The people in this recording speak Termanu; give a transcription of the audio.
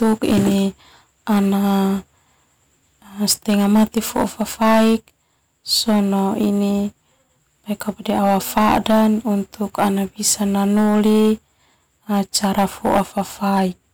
au afadan untuk ana bisa nanoli foa fafaik.